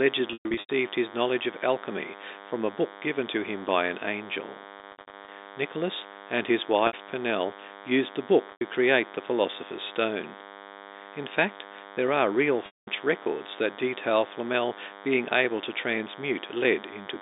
allegedly received his knowledge of alchemy from a book given to him by an angel. Nicholas and his wife Penel used the book to create the Philosopher's Stone. In fact, there are real French records that detail Flamel being able to transmute lead into